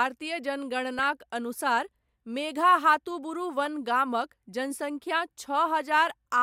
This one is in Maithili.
भारतीय जनगणनाक अनुसार, मेघाहातुबुरु वन गामक जनसङ्ख्या छओ हजार